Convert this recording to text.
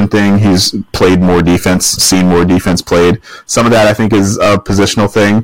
thing. He's played more defense, seen more defense played. Some of that I think is a positional thing.